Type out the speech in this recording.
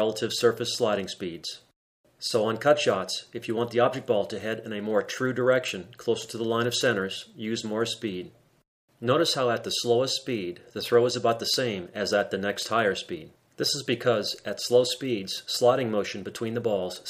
relative surface sliding speeds. So on cut shots, if you want the object ball to head in a more true direction, closer to the line of centers, use more speed. Notice how at the slowest speed, the throw is about the same as at the next higher speed. This is because at slow speeds, sliding motion between the balls